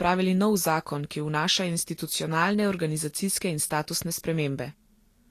pripravili nov zakon, ki vnaša institucionalne, organizacijske in statusne spremembe.